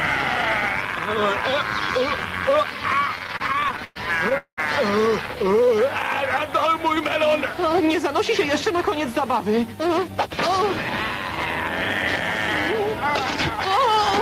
Daj mój melon! nie zanosi się jeszcze na koniec zabawy.